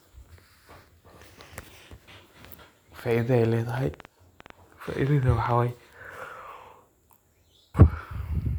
faa’iido ayey leedahay. Faa’iidadeedu waxaa